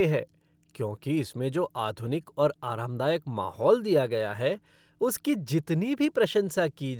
है क्योंकि इसमें जो आधुनिक और आरामदायक माहौल दिया गया है उसकी जितनी भी प्रशंसा की